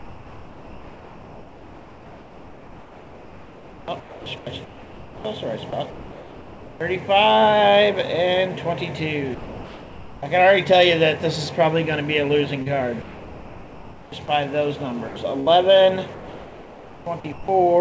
Oh, I just scratched. Oh, that's the right spot. 35 and 22. I can already tell you that this is probably going to be a losing card. Just by those numbers. 11, 24,